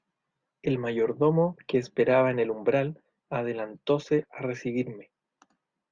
el mayordomo que esperaba en el umbral, adelantóse a recibirme